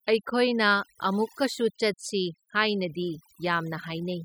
ꯑꯩꯈꯣꯏꯅ ꯑꯃꯨꯛꯀꯁꯨ ꯆꯠꯁꯤ ꯍꯥꯢꯅꯗꯤ ꯌꯥꯝꯅ ꯍꯥꯏꯅꯩ꯫